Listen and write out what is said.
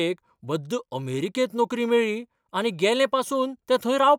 बद्द अमेरिकेंत नोकरी मेळ्ळी आनी गेलें पासून तें थंय रावपाक.